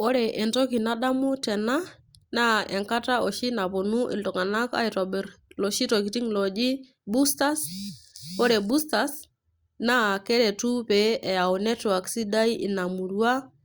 Ore entoki nadamu tena, naa enkata oshi napuonu iltung'ana aitobir ilooshi tokitin oji boosters. Ore boosters naa keretu pee eyau network sidai Ina murua